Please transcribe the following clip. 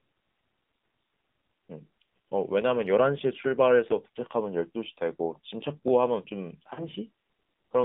응. 어, 왜냐면 11시에 출발해서 도착하면 12시 되고 짐 찾고 하면 좀 1시? 그러면